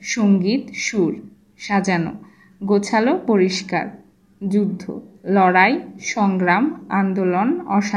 সঙ্গীত সুর সাজানো গোছালো পরিষ্কার যুদ্ধ লড়াই সংগ্রাম আন্দোলন